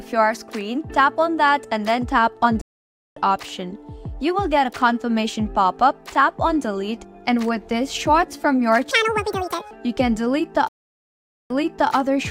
of your screen. Tap on that and then tap on option. You will get a confirmation pop-up. Tap on delete and with this, shorts from your channel will be deleted. You can delete the other